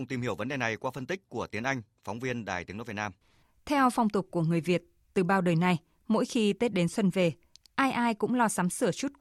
tìm hiểu vấn đề này qua phân tích của Tiến Anh, phóng viên Đài Tiếng Nói Việt Nam. Theo phong tục của người Việt, từ bao đời nay, mỗi khi Tết đến xuân về, ai ai cũng lo sắm sửa chút